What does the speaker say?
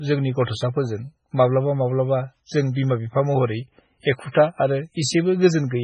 जोंनि गथ'साफोरजों, माब्लाबा-माब्लाबा जों बिमा-बिफा महरै एखुथा आरो इसेबो गोजोनगैयै